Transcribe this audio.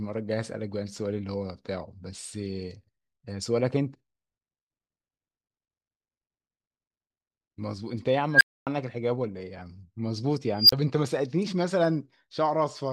المره الجايه اسالك بقى السؤال اللي هو بتاعه بس آه، سؤالك انت مظبوط انت إيه يا عم عنك الحجاب ولا ايه يا عم مظبوط يا طب انت ما سالتنيش مثلا شعر اصفر